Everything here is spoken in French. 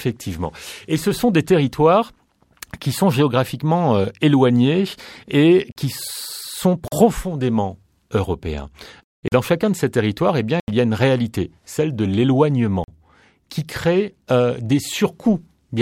effectivement. Et ce sont des territoires qui sont géographiquement éloignés et qui sont profondément européens. Et dans chacun de ces territoires, eh bien, il y a une réalité, celle de l'éloignement, qui crée euh, des surcoûts,